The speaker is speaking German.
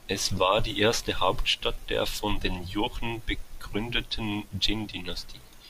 Es war die erste Hauptstadt der von den Jurchen begründeten Jin-Dynastie.